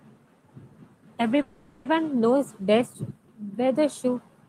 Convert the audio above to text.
Every one knows best where the shoe